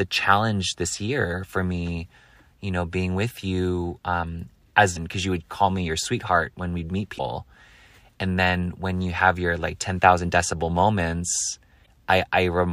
challenge this year for me, you know, being with you um as because you would call me your sweetheart when we'd meet people. And then when you have your like 10,000 decibel moments, I I remind